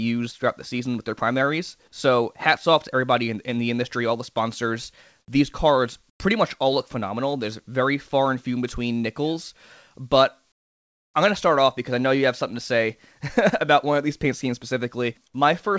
used throughout the season with their primaries. So hats off to everybody in, in the industry, all the sponsors. These cards pretty much all look phenomenal. There's very far and few between nickels, but I'm going to start off because I know you have something to say about one of these paint schemes specifically. My first